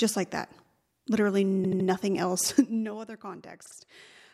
Just like that. Literally nothing else, no other context.